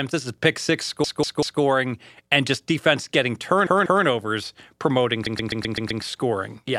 this is pick six scoring and just defense getting turnovers promoting scoring.